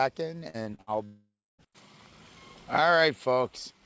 second and I'll All right, folks.